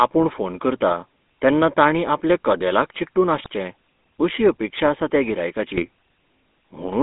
आपूण फोन करतां तेन्ना ताणीं आपल्या कदेलाक चिकटून आसचें अशी अपेक्षा आसा त्या गिरायकाची. म्हुणून